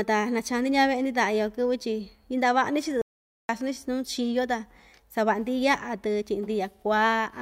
ta nachaa‑ndi ndya ve'e‑ndi ta iyo kɨvɨ tyi yinda'a va'a‑ndi chii‑tɨ sakasun‑ndi chii‑tɨ nuu chiyo ta sava'a‑ndi ya'a‑tɨ tyi'i‑ndi ya'a kua'a